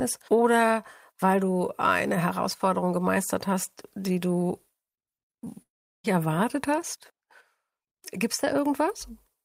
ist oder weil du eine Herausforderung gemeistert hast, die du erwartet hast? Gibt es da irgendwas,